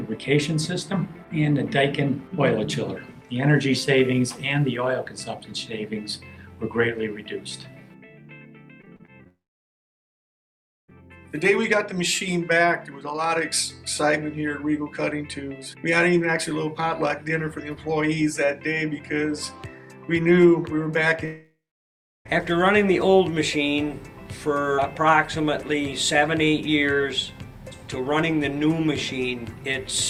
lubrication system, and the Daikin oil chiller. The energy savings and the oil consumption savings were greatly reduced. The day we got the machine back, there was a lot of excitement here at Regal Cutting Tools. We had even actually a little potluck dinner for the employees that day because we knew we were back After running the old machine for approximately seven, eight years to running the new machine, it's